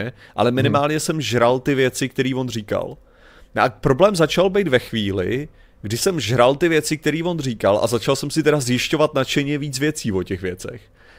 ale minimálně hmm. jsem žral ty věci, které on říkal. No a problém začal být ve chvíli, když jsem žral ty věci, které on říkal a začal jsem si teda zjišťovat nadšeně víc věcí o těch věcech.